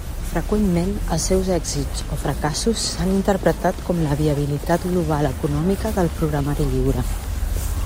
Freqüentment, els seus èxits o fracassos s'han interpretat com la viabilitat global econòmica del programari lliure.